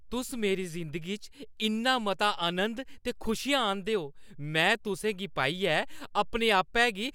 तुस मेरी जिंदगी च इन्ना मता आनंद ते खुशियां आह्‌नदे ओ। में तुसें गी पाइयै अपने आपै गी